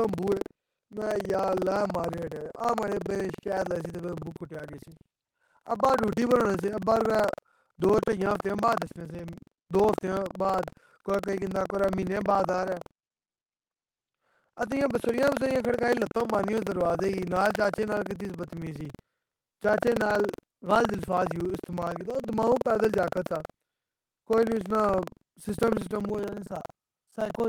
کام بوئے, میں اخیا یا اللّٰہ مارے اے ماڑے ابے کی شکیت لاسی تہ فر ابو کٹیا گسی, ابّا ڈیوٹی پر ہونا سی ابّا دو تیاں ہفتیاں بعد اشنے سے, دو ہفتیاں بعد کوئی کئی گننا کورا مهینیاں بعد آریا۔ اساں بیسوریاں بیسوریاں کھڑکایں لتان مارنیوس دروازے کی نال چاچے نال کیتی بتمیزی چاچے نال غلط الفاظ یوز استعمال کیتے او دماغو پیدل جاکت آ, کوئی وی اُسنا سسٹم وسٹم سائکو